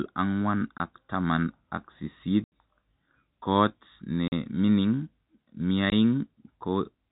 angwan ak taman ak sisit, koot nw mining miaing, ko